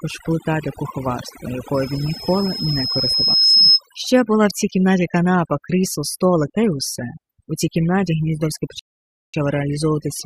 плита для куховарства, якою він ніколи не користувався. Ще була в цій кімнаті канапа, крісло, столик та й усе. У цій кімнаті Гніздовський почав реалізовувати свій